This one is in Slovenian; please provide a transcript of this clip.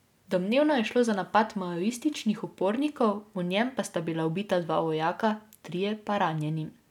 Domnevno je šlo za napad maoističnih upornikov, v njem pa sta bila ubita dva vojaka, trije pa ranjeni.